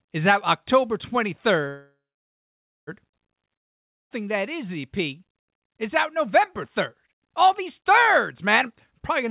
is out October 23rd Nothing That Is EP is out November 3rd. All these thirds, man. Probably going